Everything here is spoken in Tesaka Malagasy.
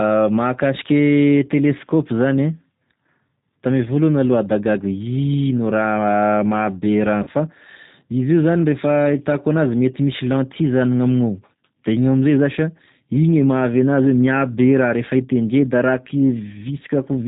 Mahakasike teleskôpy zany ah, tame voalohany aloha ah da gaga oe ino ra- raha mahabe raha fa izy io zany e fahitako anazy mety misy lentille zany gnamign'ao, da igny amizay zasy sa igny e mahavy anazy oe mihabe e raha refa hitendre da raha ki- visika akô